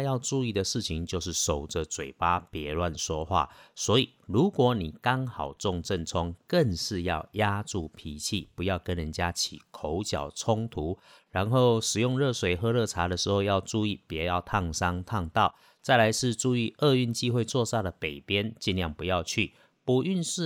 要注意的事情就是守着嘴巴，别乱说话。所以如果你刚好中正冲，更是要压住脾气，不要跟人家起口角冲突。然后使用热水喝热茶的时候要注意，别要烫伤烫到。再来是注意厄运机会坐煞的北边，尽量不要去。补运势